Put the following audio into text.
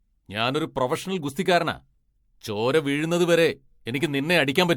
ഞാൻ ഒരു പ്രൊഫഷണൽ ഗുസ്തിക്കാരനാ! ചോര വീഴുന്നതുവരെ എനിക്ക് നിന്നെ അടിക്കാൻ